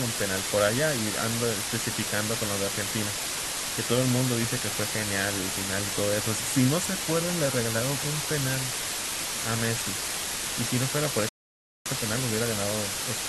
un penal por allá, y ando especificando con lo de Argentina. Que todo el mundo dice que fue genial el final y todo eso. Si no se acuerdan, le regalaron un penal a Messi. Y si no fuera por ese penal, hubiera ganado